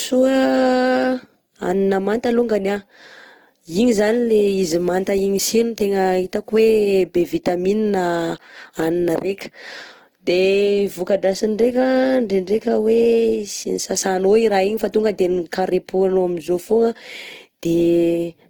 tombotsoa hanina manta alongany, igny zany le izy manta igny sy no tegna hitako hoe be vitamine hanina reka, de voka-dratsiny ndreka ndrendreka hoe tsy nisasanao i raha igny fa tonga de nikarepohanao amin'zao fogna de